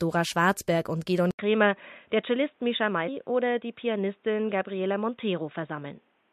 Dora Schwarzberg und Gidon Kremer, der Cellist Mischa Maisky oder die Pianistin Gabriela Montero versammeln.